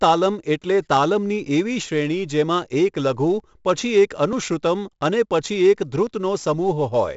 તાલમ એટલે તાલમની એવી શ્રેણી જેમાં એક લઘુ, પછી એક અનુશ્રુતમ અને પછી એક ધૃતનો સમૂહ હોય.